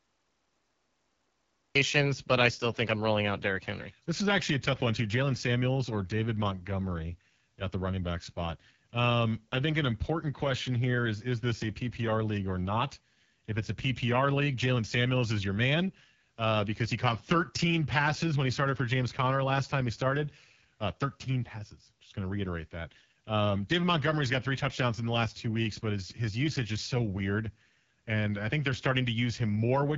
expectations, but I still think I'm rolling out Derrick Henry. This is actually a tough one too. Jaylen Samuels or David Montgomery at the running back spot. Um, I think an important question here is: Is this a PPR league or not? If it's a PPR league, Jaylen Samuels is your man uh, because he caught 13 passes when he started for James Conner last time he started. Uh, 13 passes. Just going to reiterate that. Um, David Montgomery's got three touchdowns in the last two weeks, but his his usage is so weird, and I think they're starting to use him more, which